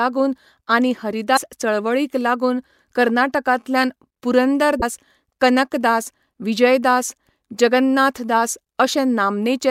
लागून आनी हरिदास चळवळीक लागून कर्नाटकांतल्यान पुरंदरदास, कनकदास, विजयदास, जगन्नाथादास अशे नामनेचे